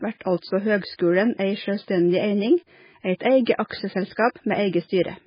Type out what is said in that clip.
vert altså høgskulen ei sjølvstendig eining, eit eige aksjeselskap med eige styre.